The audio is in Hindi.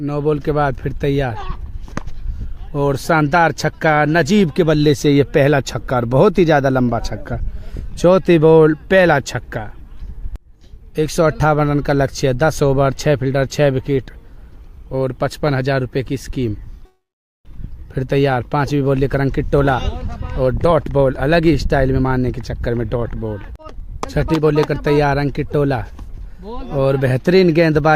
नो बॉल के बाद फिर तैयार और शानदार छक्का नजीब के बल्ले से ये पहला छक्का और बहुत ही ज़्यादा लंबा छक्का चौथी बॉल पहला छक्का एक सौ अट्ठावन रन का लक्ष्य दस ओवर छः फील्डर छः विकेट और पचपन हज़ार रुपये की स्कीम फिर तैयार पांचवी बॉल लेकर अंकित टोला और डॉट बॉल अलग ही स्टाइल में मारने के चक्कर में डॉट बॉल छठी बॉल लेकर तैयार अंकित टोला और बेहतरीन गेंदबाजी